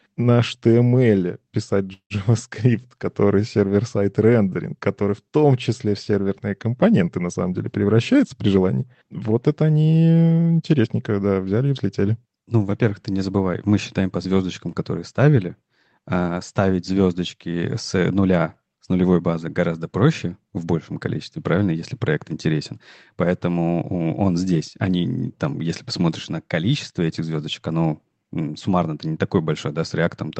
на HTML, писать JavaScript, который сервер-сайт рендеринг, который в том числе в серверные компоненты на самом деле превращается при желании. Вот это они интересненько, да, взяли и взлетели. Ну, во-первых, ты не забывай, мы считаем по звездочкам, которые ставили, а ставить звездочки с нуля нулевой базы гораздо проще в большем количестве, правильно, если проект интересен. Поэтому он здесь. Они а там, если посмотришь на количество этих звездочек, оно суммарно-то не такое большое, да, с реактом